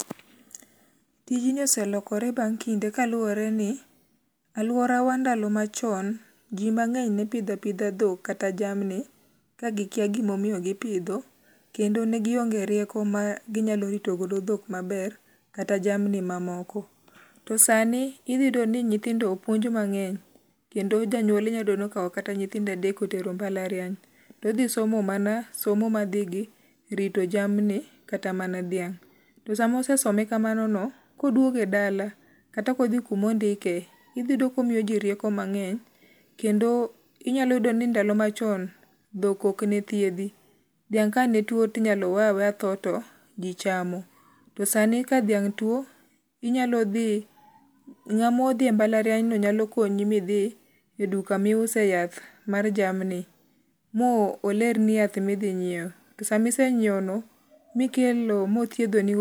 Tijni oselokore bang' kinde kaluwore ni aluora wa ndalo ma chon ji mang'eny ne pidho apidha dhok kata jamni kagikia gimomiyo gipidho. Kendo negionge rieko ma ginyalo ritogodo dhok maber kata jamni mamoko. To sani idhi yudo ni nyithindo opuonj mang'eny kendo janyuol inyayudo ni okaw kata nyithindo adek otero mbalariany. Todhisomo mana somo ma dhi gi rito jamni kata mana dhiang'. Tosamosesome kamano no. koduoge dala kata kodhi kumondikie idhiyudo komiyoji rieko mang'eny kendo inyalo yudo ni ndalo machon dhok ok ne thiedhi. Dhiang' ka ne tue to inyalo we aweya tho to ji chamo. To sani ka dhiang' tuo inyalo dhi ng'amo dhi mbalariany no nyalo konyi midhi e duka miuse yath mar jamni molerni yath midhi nyiew. To samisenyiewno no mikelo mothiedho nigodo